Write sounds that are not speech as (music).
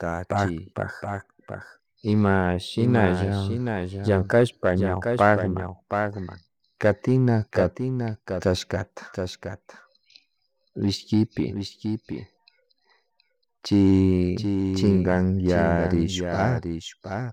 paktachi pakpak imashinalla llakashpa ñawpakman katina (hesitation) kashkata mishkipi (hesitation) (unintelligible)